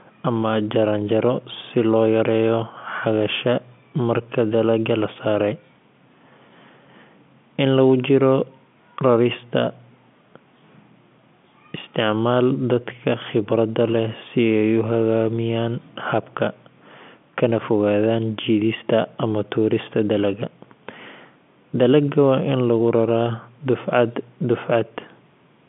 ama jaranjaro si loo yareeyo xagasha marka dalagga la saaray. Inta lagu jiro rarista, isticmaal dadka khibradda leh si ay u hoggaamiyaan habka, kana fogaadaan jiidista ama tuurista dalagga. Dalagga waa in lagu raraa dufcad dufcad,